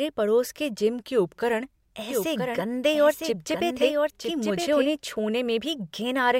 पड़ोस के जिम के उपकरण ऐसे गंदे और चिपचिपे थे कि मुझे उन्हें छूने में भी घिन आ